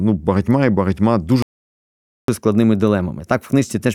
ну багатьма і багатьма дуже складними дилемами. Так в книжці теж